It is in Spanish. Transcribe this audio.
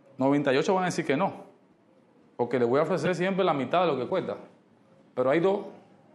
98 van a decir que no, porque le voy a ofrecer siempre la mitad de lo que cuesta. Pero hay dos